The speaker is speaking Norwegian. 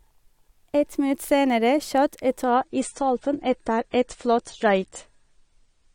Ett minutt senere skjøt Eto'o i stolpen etter et flott raid.